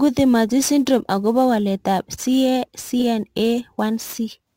Timothy syndrome akopo walet ab CACNA1C